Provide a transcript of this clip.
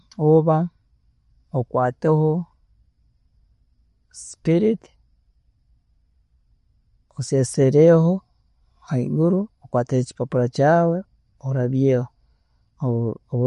oba okwateho spirit, oseesereho haiguru, okwaate ekipapuro kyaawe orabyeeho,